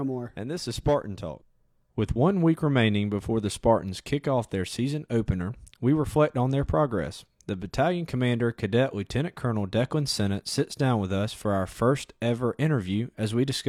Paramore. And this is Spartan Talk. With one week remaining before the Spartans kick off their season opener, we reflect on their progress. The battalion commander, Cadet Lieutenant Colonel Declan Sennett, sits down with us for our first ever interview as we discuss